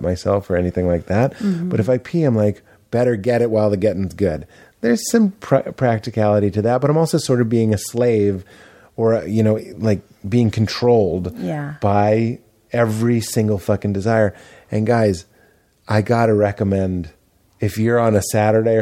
myself or anything like that. Mm-hmm. But if I pee, I'm like, better get it while the getting's good. There's some pr- practicality to that, but I'm also sort of being a slave or, you know, like being controlled yeah. by every single fucking desire. And guys, I gotta recommend if you're on a Saturday or